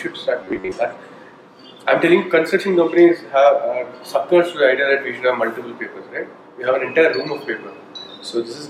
should start tweeting that. I'm telling construction companies have uh, suckers to the idea that we should have multiple papers, right? We have an entire room of papers. So this is